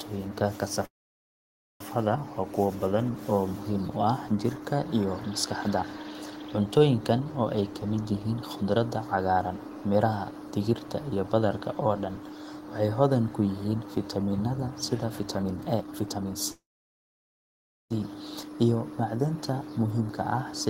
cuntooyinka kasaafada waa kuwo badan oo muhiim u ah jirka iyo maskaxda. Cuntooyinkan oo ay ka mid yihiin khudradda cagaaran, miraha, digirta, iyo badarka oo dhan waxay hodan ku yihiin fiitamiinnada sida fiitamiin A, fiitamiin C, iyo macdanta muhiimka ah